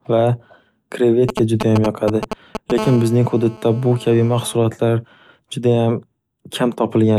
va krevetka juda ham yoqadi. Lekin bizning hududda bu kabi mahsulotlar judayam kam topilganligi